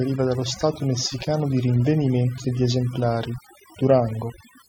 deriva dallo stato messicano di rinvenimento degli esemplari: Durango.